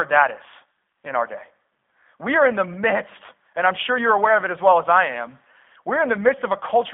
that is in our day. We are in the midst, and I'm sure you're aware of it as well as I am, we're in the midst of a cultural